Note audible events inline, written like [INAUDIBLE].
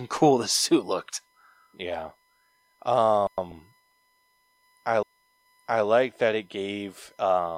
[LAUGHS] cool this suit looked. Yeah. Um I like that it gave um